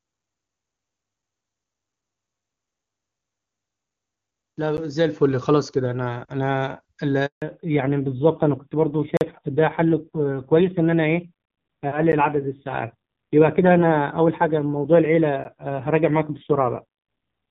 لا زي الفل خلاص كده انا انا ال- يعني بالظبط انا كنت برضو شايف ده حل كو- كويس ان انا ايه اقلل عدد الساعات يبقى كده انا اول حاجه موضوع العيله آه، هراجع معاك بسرعه بقى